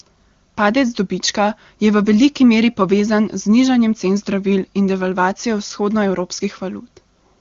Padec dobička je v veliki meri povezan z znižanjem cen zdravil in devalvacijo vzhodnoevropskih valut.